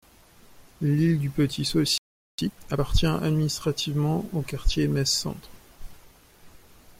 L’île du Petit-Saulcy appartient administrativement au quartier Metz-Centre.